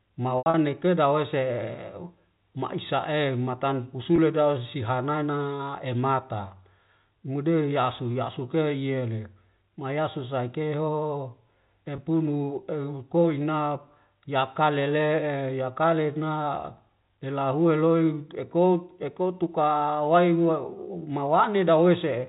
Mahuane ke dawese e eu maisa'e matan kusule dau sihanana emata mude ya'su ya'su ke yele mayasu saike ho epunu eu koina yakalele'e yakale na elahue loi ekout ekot tuka waihua ug mawane dawese 'e